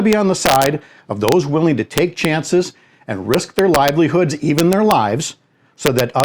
to be on the side of those willing to take chances and risk their livelihoods, even their lives, so that